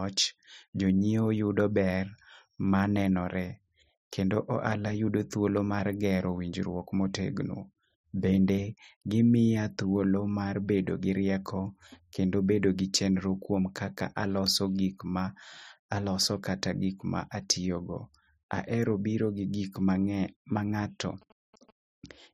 loch, jonyiewo yudo ber manenore . Kendo ohala yudo thuolo mar gero winjruok motegno .Bende gimiya thuolo mar bedo gi rieko kendo bedo gi chenro kuom kaka aloso kata gik ma atiyo go. Ahero biro gi gika ma nge' ma ngato